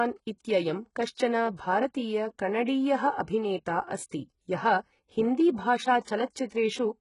इत्ययं कश्चन भारतीय कणडीयः अभिनेता अस्ति यः हिन्दीभाषाचलच्चित्रेषु